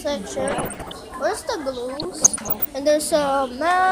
section? Where's the blues? And there's a